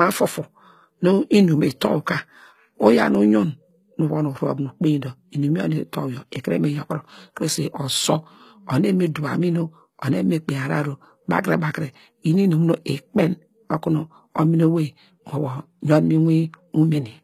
fu̱fur nu inum itow ka, uyaw nu uyun nu uva urov nu ukpainy dor inum yor nu itow yor ikuru mi yokuro krese osor, onu evam me duv amin oo, onu evan kpainy ahrar oo bakre bakre iyin inum ikpeny omini owei mo va yun mu umene.